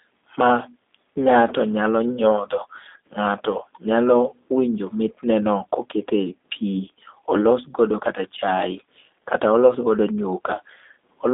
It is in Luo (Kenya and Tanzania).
ma ngáto nyalo nyodho. Ngáto nyalo winjo mitneno koket e pi, olos go kata chae. Kata olos godo nyuka,